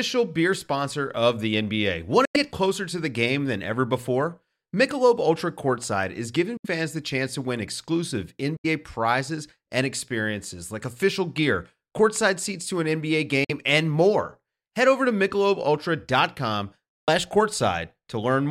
beer sponsor of the NBA. Want get closer to the game than ever before? Michelob Ultra Courtside is giving fans the chance to win exclusive NBA prizes and experiences like official gear, courtside seats to an NBA game, and more. Head over to michelobultra.com slash courtside to learn